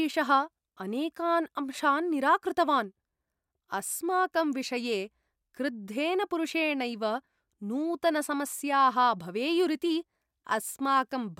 अनेकान् अंशान् निराकृतवान्। अस्माकं विषये क्रुद्धेन पुरुषेणैव नूतनसमस्याः भवेयुरिति अस्माकं